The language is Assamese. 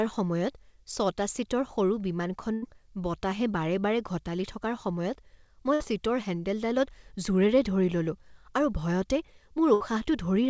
সময়ত ছটা ছিটৰ সৰু বিমানখনক বতাহে বাৰে বাৰে ঘঁটালি থকাৰ সময়ত মই ছিটৰ হেন্দেলডালত জোৰেৰে ধৰি ল'লোঁ আৰু ভয়তে মোৰ উশাহটো ধৰি